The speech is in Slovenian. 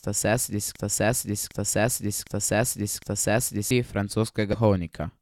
sta sestri francoskega duhovnika.